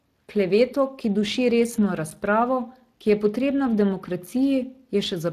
kleveto, ki duši resno razpravo, ki je potrebna v demokraciji, je še